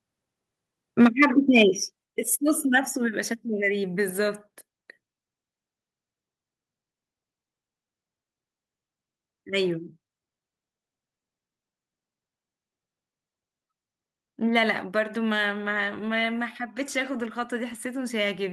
ما حبتهاش الصوص نفسه بيبقى شكله غريب بالظبط ايوه لا لا برضو ما ما ما, ما حبيتش اخد الخطوة دي حسيته مش هيعجبني